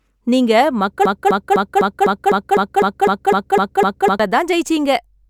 நீங்க, மக்களோட தான் ஜெயிச்சிங்க.